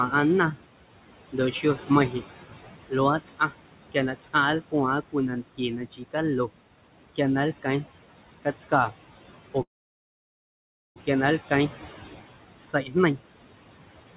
naaⁿ ndoꞌ xio tmeiⁿ jeꞌ luaaꞌ tsꞌaⁿ quia na tsꞌaⁿ nlcuaaⁿꞌaⁿ cwii nantquie na nchii calo quia na nlqueeⁿ catscaa oo quia na lqueeⁿ seiꞌjneiiⁿ.